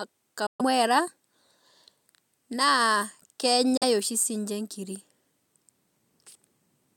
kamuera na kenyae oshi sinye nkirik